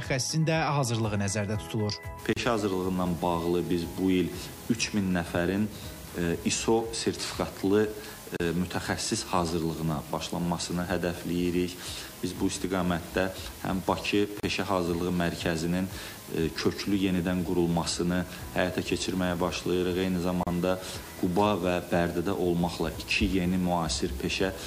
mütəxəssisin də hazırlığı nəzərdə tutulur. Peşə hazırlığından bağlı biz bu il 3000 nəfərin E, ISO sertifikatlı e, mütəxəssis hazırlığına başlanmasını hədəfləyirik. Biz bu istiqamətdə həm Bakı Peşə Hazırlığı Mərkəzinin e, köklü yenidən qurulmasını həyata keçirməyə başlayırıq. Eyni zamanda Quba və Bərdədə olmaqla iki yeni müasir peşə